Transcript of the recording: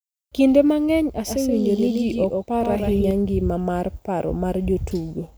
Kinde mang�eny, asewinjo ni ji ok par ahinya ngima mar paro mar jotugo,